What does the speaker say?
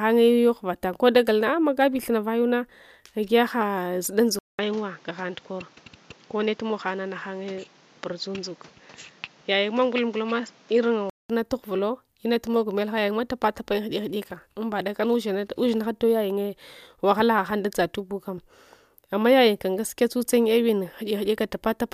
naghanye yuyuwa ghuva tangye kodagalna magabi thuna vayuna agiya hadzuda ndzuk mayunwa sag ahang tukor konne tumog hang nah naghanye burdzu ndzuk yayungma nguimun gulma irin gwarna tughurulo inatumog melha yayunma tapata payun ghudikghudika amba dakana ushinhc toy yayungye wahala hahang dadzal ubukam amma yayunkam gaskiya tsutsayun iwenghudik hugyeka tapatapa